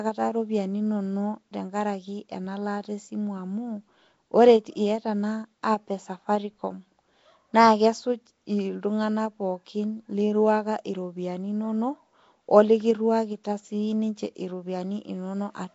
akata iropiani inono tengaraki ena laata esimu amu ore iata naa app e safaricom naakesuj iltung'ana pooki lirruaka iropiani inono o likirruakita siininche iropiani ino atua